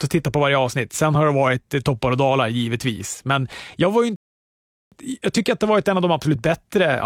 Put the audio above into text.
att titta på varje avsnitt. Sen har det varit eh, toppar och dalar, givetvis. Men jag, var inte, jag tycker att det har varit en av de absolut bättre.